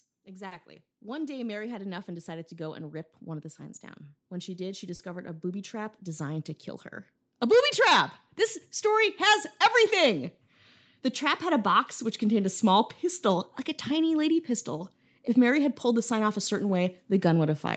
Exactly. One day, Mary had enough and decided to go and rip one of the signs down. When she did, she discovered a booby trap designed to kill her. A booby trap! This story has everything! The trap had a box which contained a small pistol, like a tiny lady pistol, if Mary had pulled the sign off a certain way, the gun would have